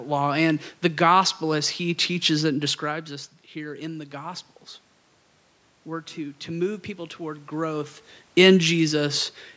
law and the gospel as he teaches it and describes us here in the gospels. We're to, to move people toward growth in Jesus,